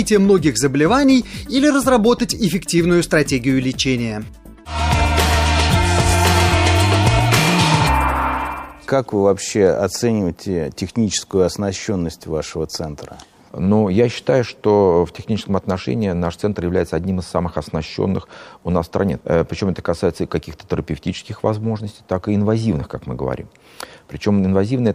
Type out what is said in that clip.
многих заболеваний или разработать эффективную стратегию лечения. Как вы вообще оцениваете техническую оснащенность вашего центра? Ну, я считаю, что в техническом отношении наш центр является одним из самых оснащенных у нас в стране. Э, причем это касается каких-то терапевтических возможностей, так и инвазивных, как мы говорим. Причем инвазивный –